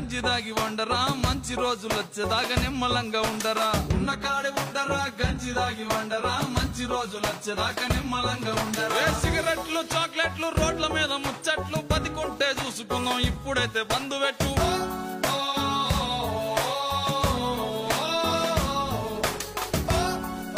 గంజి దాగి వండరా మంచి రోజులు వచ్చేదాకా నిమ్మలంగా ఉండరా ఉన్న కాడ ఉండరా గంజి దాగి వండరా మంచి రోజులు వచ్చేదాకా నిమ్మలంగా ఉండరా సిగరెట్లు చాక్లెట్లు రోడ్ల మీద ముచ్చట్లు బతికుంటే చూసుకుందాం ఇప్పుడైతే బంధు పెట్టు